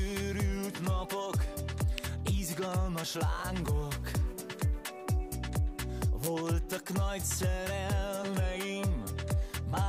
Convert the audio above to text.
hatalmas lángok Voltak nagy szerelmeim Már